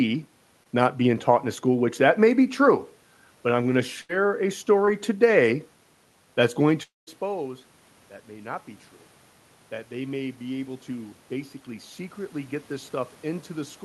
not being taught in a school, which that may be true, but I'm going to share a story today that's going to expose that may not be true, that they may be able to basically secretly get this stuff into the schools